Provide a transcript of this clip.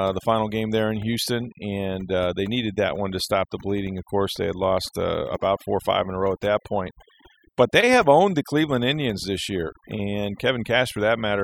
the final game there in Houston, and uh, they needed that one to stop the bleeding. Of course, they had lost uh, about four or five in a row at that point, but they have owned the Cleveland Indians this year, and Kevin Cash, for that matter,